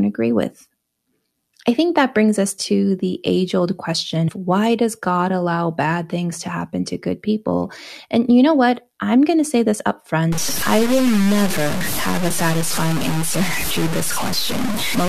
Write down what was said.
agree with. I think that brings us to the age old question why does God allow bad things to happen to good people? And you know what? I'm going to say this up front. I will never have a satisfying answer to this question,